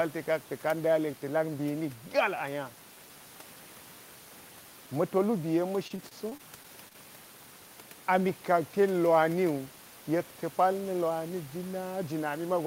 palte ka ta̱lak kan ndali wu yek ta luk mbina gaal a nyai ma̱ to lubi yek ma̱ shit so a mik ka tel iwaniwu. Yela ta pal na iwani jinajina a mi mago